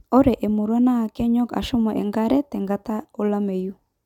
ore emurua naa kenyok aashum enkare tenkata ulameyu